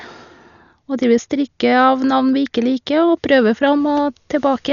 Og driver og stryker av navn vi ikke liker og prøver fram og tilbake.